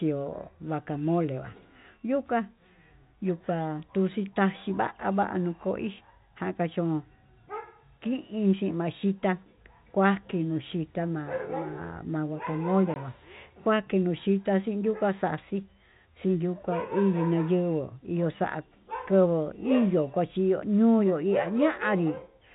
guacamole va'á yuká yuka xhí taxhí va'á av'á nokoí njakachón kii inxhí maxhitá kua kini xhitá maí ma'a guacamole va'á kua'a kiyuu xhita kimii kuá xa'á xaxhí xin yuká inguu nayenguó ihó xa'a kiovo'o híyo kuaxhio ñuu iho yo'o yungua ña'a hi